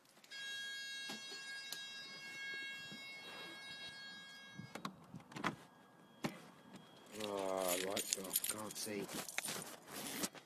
Oh, lights off, can't see.